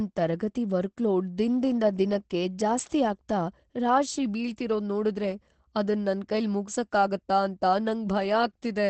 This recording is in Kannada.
ತರಗತಿ ವರ್ಕ್‌ಲೋಡ್ ದಿನದಿಂದ್ ದಿನಕ್ಕೆ ಜಾಸ್ತಿಯಾಗ್ತಾ ರಾಶಿ ಬೀಳ್ತಿರೋದ್‌ ನೋಡುದ್ರೆ ಅದನ್ ನನ್ಕೈಲ್ ಮುಗ್ಸಕ್ಕಾಗತ್ತಾ ಅಂತ ನಂಗ್ ಭಯ ಆಗ್ತಿದೆ.